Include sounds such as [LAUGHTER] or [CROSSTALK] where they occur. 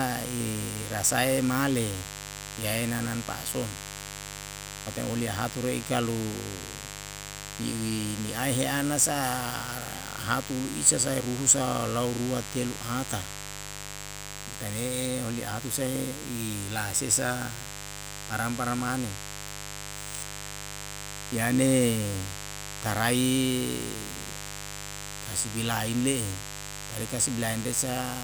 i rasae male iyae nanan pa'ason matae olie hature i kalu i niae heana sa [HESITATION] hatu lu isa sae ruhusa lau rua tiae lu ata matane holi atu sae i lasie sa parang parang mane. yane tarai kasibi lain le'e tarie kasibi lain resa